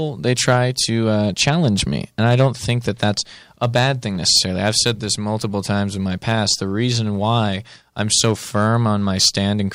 they try to uh, challenge me, and I don't think that that's a bad thing necessarily. I've said this multiple times in my past. The reason why I'm so firm on my stand in